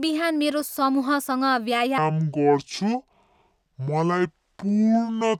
बिहान मेरो समूहसँग व्यायाम गर्छु मलाई पूर्णताको